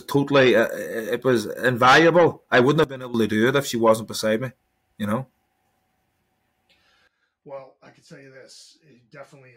totally, uh, it was invaluable. I wouldn't have been able to do it if she wasn't beside me, you know? Well, I could say this: you eh, definitely